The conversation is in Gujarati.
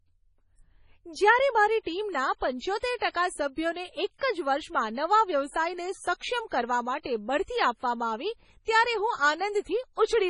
જ્યારે મારી ટીમના પંચોતેર ટકા સભ્યોને એક જ વર્ષમાં નવા વ્યવસાયને સક્ષમ કરવા માટે બઢતી આપવામાં આવી ત્યારે હું આનંદથી ઉછળી